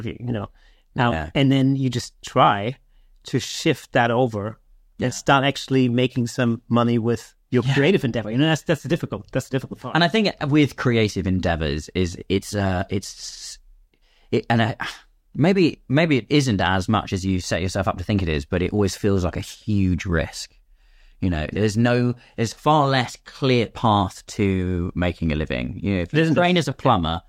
of you, you know. Now, yeah. and then you just try to shift that over yeah. and start actually making some money with your yeah. creative endeavor. You know, that's that's difficult that's a difficult part. And I think with creative endeavors is it's uh it's it, and I, uh, maybe maybe it isn't as much as you set yourself up to think it is, but it always feels like a huge risk. You know, there's no, there's far less clear path to making a living. You know, if you train as a plumber,